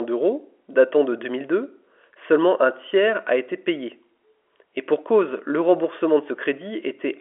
d'euros, datant de 2002, seulement un tiers a été payé. Et pour cause, le remboursement de ce crédit était